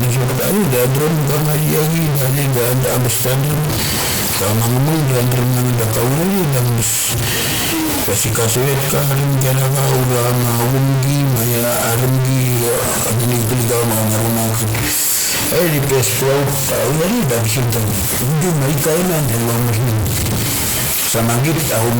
na sot athe da tha drem na chathaechi. Da athe da ambes tandrem ia chama ngamung dathadrem nangreth daka uthathe dangabes. Asik ia savetka arumgi chiathacha ura chama umgi mangia a arumgi nani galing ga machama arum ang kangeth. Athe dathi pes ptha ut da ut a the da bes ut drem. Mudu ma aika chana da atha va musngung. Samagit achumgiangka